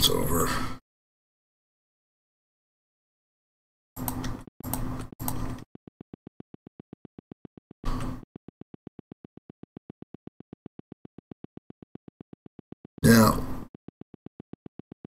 over. Now,